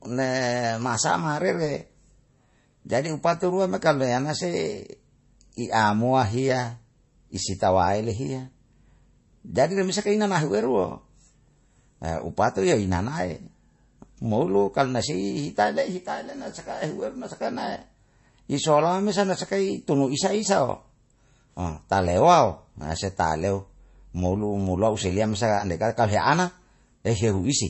ne masanga rere. Jadi upatu rua me kalu he anase i amoa hiya, isi tawaele hiya, jadi renusa ke nahiweru. Upatu ye hi nanae, moulu kalu nasei hita le hita le sakae huwem na sakae nae i soalame san na sakai tomo isa isao.talewa na se taleu, molu mo lau seliam sai andai kata he ana? Eheu